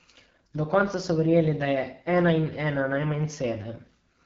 Do konca so verjeli, da je ena in ena najmanj sedem.